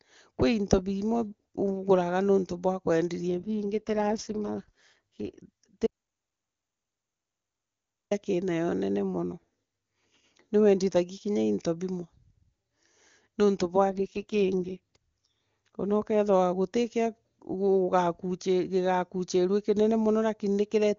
kwi into birimwe uguraga nontu bwa kweendithie bingi ti rasima, ti kineo mono. Ni wendithigia kinya into bimwe nontu bwa giki kingi ono ukethira gutikio kigakwichi rua i kinene rakini nikitumaa